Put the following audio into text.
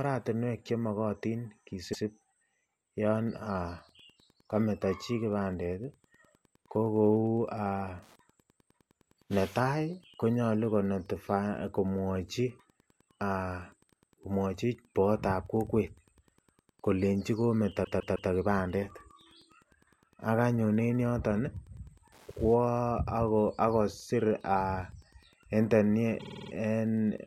Oratinwek chemokotin kisib yooon kometo chii kipandet ko kouu netai konyolu komwochi, komwochi boyotab kokwet kolenchi kometo kipandet ak anyun en yoton kwoo akoo siir en